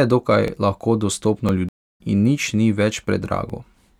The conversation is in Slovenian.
je dokaj lahko dostopno in nič ni več predrago.